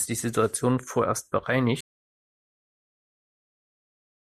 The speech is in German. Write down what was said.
die Situation vorerst bereinigt,